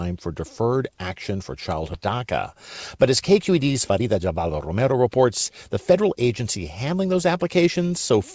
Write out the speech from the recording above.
for Deferred Action for Childhood DACA. But as KQED's Farida Jhabvala Romero reports, the federal agency handling those applications so